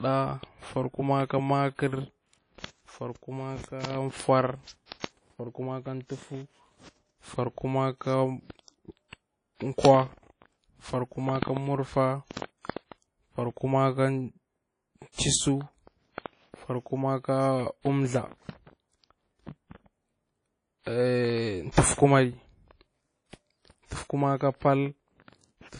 suɗa, furkuma ka makar, furkuma ka fur, furkuma ka tufu, furkuma ka kwa, furkuma ka murfa, furkuma ka chisu, furkuma ka ulthla, tufukurmari tufukuma ka pal,